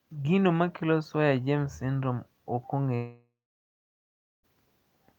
Gino makelo Swyer James syndrome okong`ere